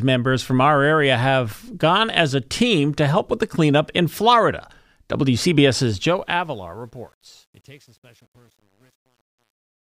members from our area have gone as a team to help with the cleanup in Florida. WCBS's Joe Avalar reports. It takes a special person to risk one's life to save